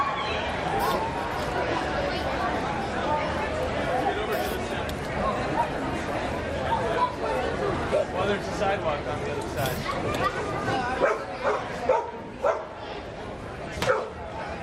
sidewalk on